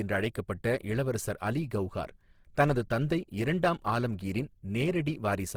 என்று அழைக்கப்பட்ட இளவரசர் அலி கவுஹார், தனது தந்தை இரண்டாம் ஆலம்கீரின் நேரடி